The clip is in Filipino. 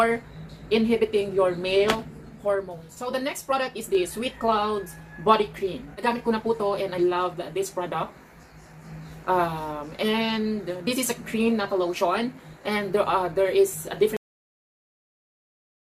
inhibiting your male hormones. So the next product is the Sweet Clouds Body Cream. Nagamit ko na po to and I love this product. Um, and this is a cream, not a lotion. And there, uh, there is a difference